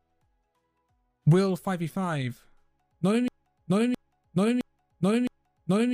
will 5v5 not only